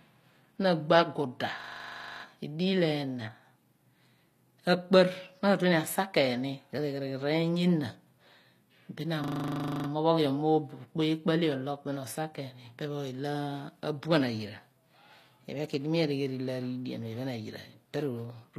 na agbo agudq ediil ena akparh na ka tue asa ken ni r eeny ehna bin na amophoghiom mooboph akpuy iinu ikpo ahle aloogh bin ken ni ipe ilo abuab ayira iphen ku idi aleghen ilo ariidien pho iphen ayira pe